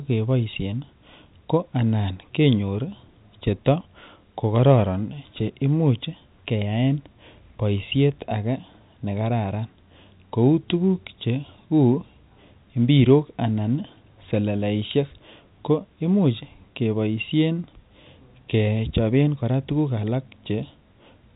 kakepaishe ko alan kenyor che ta ko kararan che much keyaen poishet age ne kararan kou tuguk che u mbirok anan seleleishek. Ko imuch kepaishen kechapen tuguk alak che